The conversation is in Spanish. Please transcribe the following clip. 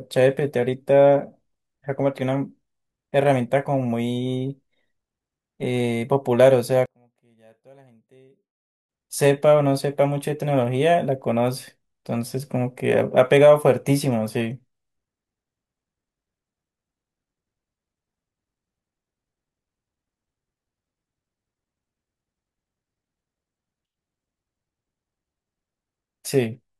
ChatGPT ahorita se ha convertido en una herramienta como muy eh, popular, o sea, como que ya toda la gente sepa o no sepa mucho de tecnología, la conoce. Entonces, como que ha, ha pegado fuertísimo, sí, sí,